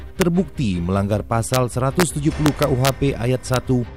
terbukti melanggar pasal 170 KUHP ayat 1